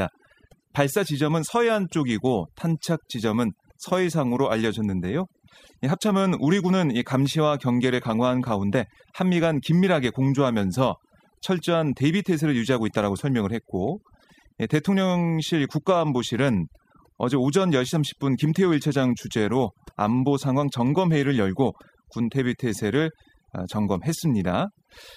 발사 지점은 서해안 쪽이고 탄착 지점은 서해상으로 알려졌는데요. 이 합참은 우리 군은 이 감시와 경계를 강화한 가운데 한미 간 긴밀하게 공조하면서 철저한 대비 태세를 유지하고 있다라고 설명을 했고 예, 대통령실 국가안보실은 어제 오전 10시 30분 김태호 1차장 주재로 안보 상황 점검 회의를 열고 군 대비 태세를 어, 점검했습니다.